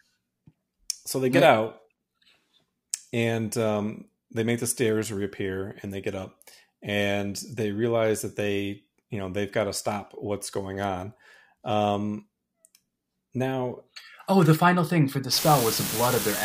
So they get yeah. out and um, they make the stairs reappear and they get up and they realize that they, you know, they've got to stop what's going on. Um, now. Oh, the final thing for the spell was the blood of their